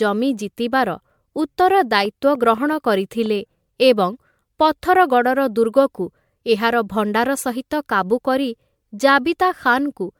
ଜମି ଜିତିବାର ଉତ୍ତରଦାୟିତ୍ଵ ଗ୍ରହଣ କରିଥିଲେ ଏବଂ ପଥରଗଡ଼ର ଦୁର୍ଗକୁ ଏହାର ଭଣ୍ଡାର ସହିତ କାବୁ କରି ଜାବିତା ଖାନ୍‍ଙ୍କୁ